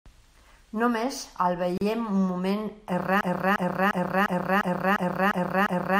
Només el veiem un moment errant